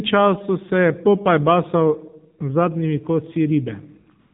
času se je Popaj basal z zadnjimi kosi ribe.